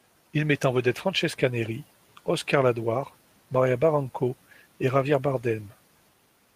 Il met en vedette Francesca Neri, Óscar Ladoire, María Barranco et Javier Bardem.